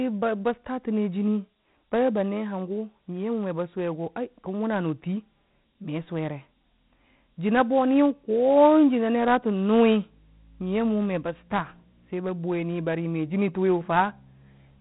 ba sʊta təne jəni ba be bane hang nyuiyamu we meba sʊwe go kəgə wʊna ti me sʊwere jəna boniyʊ ko Jəna nera tə nʊwi nyiya mʊwe meba sʊta sai ba bʊwe nibari me jʊni tʊwi wʊ fa ma